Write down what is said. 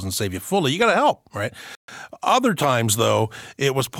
save you fully. You got to help, right? Other times, though, it was